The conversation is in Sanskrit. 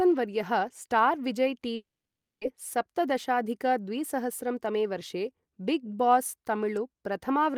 वर्यः स्टार् विजय् टीवी सप्तदशाधिक द्विसहस्रं तमे वर्षे बिग् बॉस् तमिळु प्रथमावृत्तेः